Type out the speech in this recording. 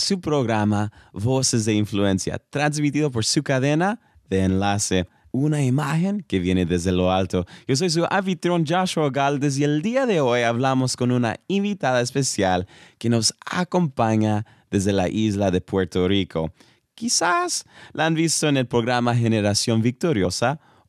su programa Voces de Influencia, transmitido por su cadena de enlace una imagen que viene desde lo alto. Yo soy su anfitrión Joshua Galdes y el día de hoy hablamos con una invitada especial que nos acompaña desde la isla de Puerto Rico. Quizás la han visto en el programa Generación Victoriosa